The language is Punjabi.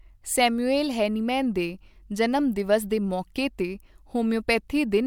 ਸੈਮੁਐਲ ਹੈਨੀਮੈਨ ਦੇ ਜਨਮਦਿਵਸ ਦੇ ਮੌਕੇ ਤੇ ਹੋੰਮਿਓਪੈਥੀ ਦਿਨ